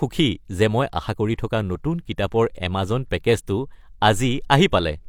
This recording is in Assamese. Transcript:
সুখী যে মই আশা কৰি থকা নতুন কিতাপৰ এমাজন পেকেজটো আজি আহি পালে।